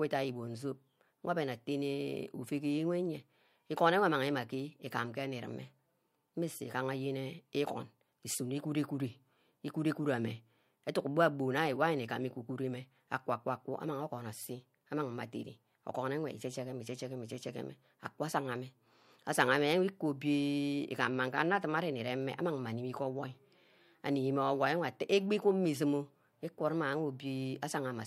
idai igbon zope wor abene attene iuack wor enye igono wor ameng mme agebe igam inge ni-rume mmusa igaha nne yene igon isunor igwu-igwure igwure igwure ameh edunk gba-gba nne nni gam igb-bu mme aka-kwu amang ogon ase amang mme adere orgon enwe ichi-chige mme, iguma ichi-chieme akwa asingameh, asangameh iku obiaa, igam meh anor adim aremeh amimi ke owoi amimeh owoi atteh egbi good egbe-gbe wun-mme isumor akuna oboi agagnama